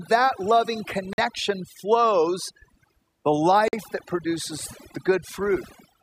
of that loving connection flows the life that produces the good fruit